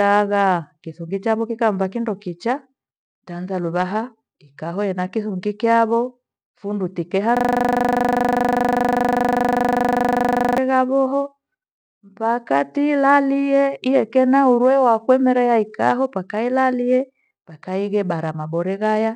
aghaa kithungi chavo kikamva kindo kichaa tutaanza luvaha ikaho ena kithu nikikyavo fundu tikehandu ghavoho mpaka tilalie ieke naurwe wakwe mira yaikaho mpaka ilalie pakaige bara mabore ghaya